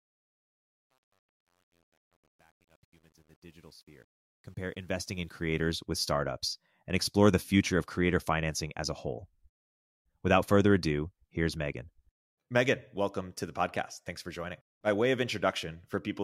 creator. We talk about the challenges that come with backing up humans in the digital sphere, compare investing in creators with startups, and explore the future of creator financing as a whole. Without further ado, here's Megan. Megan, welcome to the podcast. Thanks for joining. By way of introduction, for people